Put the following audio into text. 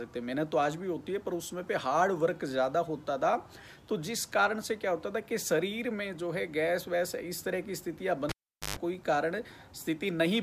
सकते मेहनत तो आज भी होती है पर उसमें पे हार्ड वर्क ज़्यादा होता था तो जिस कारण से क्या होता था कि शरीर में जो है गैस वैस इस तरह की स्थितियाँ बनने कोई कारण स्थिति नहीं